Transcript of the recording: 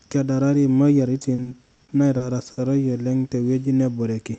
Kedarari moyiaritin naitarasaroi oleng tewueji neboreki.